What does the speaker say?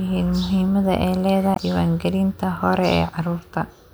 ogyihiin muhiimadda ay leedahay diiwaangelinta hore ee carruurta.